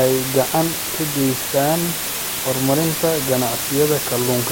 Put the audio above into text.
gacan ka geystaan ??horumarinta ganacsiyada kalluunka.